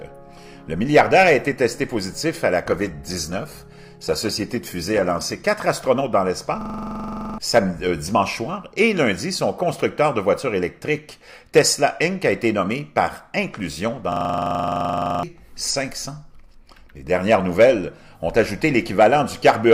Le milliardaire a été testé positif à la COVID-19. Sa société de fusées a lancé quatre astronautes dans l'espace euh, dimanche soir et lundi, son constructeur de voitures électriques, Tesla Inc., a été nommé par inclusion dans SP 500 les dernières nouvelles ont ajouté l'équivalent du carburant